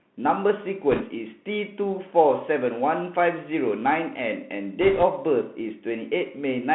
number sequence is T two four seven one five zero nine N and date of birth is twenty eight May